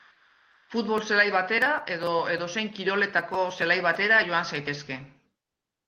Futbol zelai batera edo edozein kiroletako zelai batera joan zaitezke.